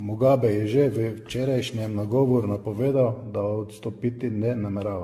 Mugabe je že v včerajšnjem nagovoru napovedal, da odstopiti ne namerava.